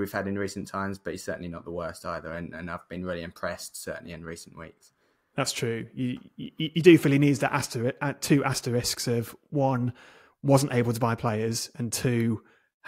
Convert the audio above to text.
we've had in recent times, but he's certainly not the worst either. And, and I've been really impressed, certainly in recent weeks. That's true. You, you, you do feel he needs that aster- uh, two asterisks of one wasn't able to buy players, and two